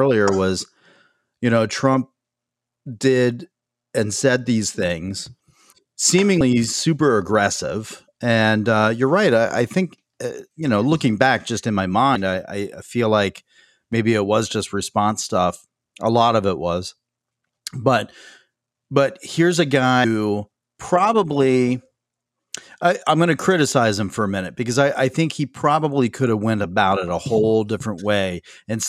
earlier was, you know, Trump did and said these things, seemingly super aggressive. And uh, you're right. I, I think, uh, you know, looking back just in my mind, I, I feel like maybe it was just response stuff. A lot of it was. But, but here's a guy who probably I, am going to criticize him for a minute because I, I think he probably could have went about it a whole different way and